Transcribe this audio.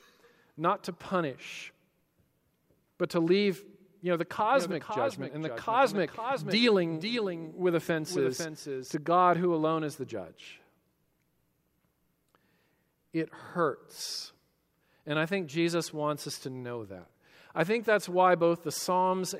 Not to punish, but to leave you know, the cosmic judgment and the cosmic dealing with offenses to God who alone is the judge it hurts. And I think Jesus wants us to know that. I think that's why both the Psalms